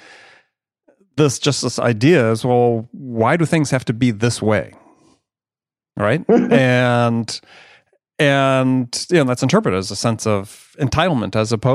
this just this idea is well why do things have to be this way right and and you know that's interpreted as a sense of entitlement as